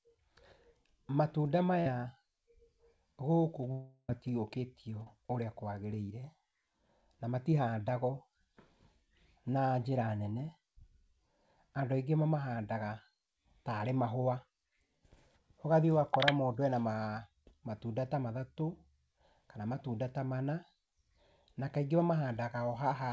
Matunda maya gũkũ matihiũkĩtio ũrĩa kwagĩrĩire, na matihandagwo na njĩra nene, andũ aingĩ mamahandaga ta rĩ mahũa, ũgathiĩ ũgakora mũndũ e na matunda ta matatũ kana matunda ta mana, na kaingĩ ũmahandaga o haha